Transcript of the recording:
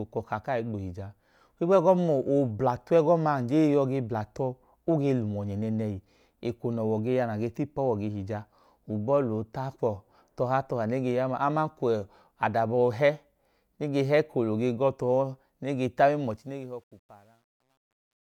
kọka, i gboo hija. Ohigbu ẹgọma, ng jen yọ ge bla tọ, o ge lẹ um ọnyẹ nẹẹnẹhi. Eko nẹ ọwọ ge ya, ng ge ta ipu ọwọ ge hija, ubọọlu ooa kuwọ tọha tọha nẹẹ e ge ya ọma, aman ka adaba oohẹ nẹ e ge hẹ, nẹ e ge tag a ọchẹ nẹ e ge hi ka upara aman ka